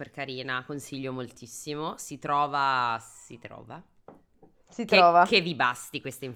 carina. Consiglio moltissimo. Si trova. Si trova si che, trova. Che vi basti questa